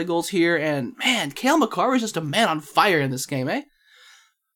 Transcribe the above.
goals here, and man, Cale Makar was just a man on fire in this game, eh?